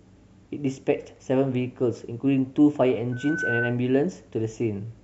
it dispatched seven vehicles including two fire engines and an ambulance to the scene